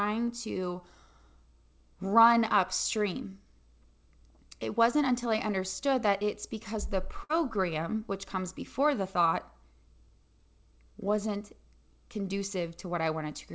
trying to run upstream it wasn't until I understood that it's because the program, which comes before the thought, wasn't conducive to what I wanted to